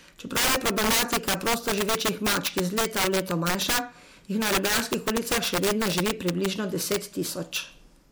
Čeprav je problematika prostoživečih mačk iz leta v leto manjša, jih na ljubljanskih ulicah še vedno živi približno deset tisoč.